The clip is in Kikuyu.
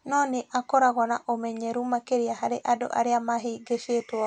no nĩ akoragwo na ũmenyeru makĩria harĩ andũ arĩa mahĩngĩcĩtwo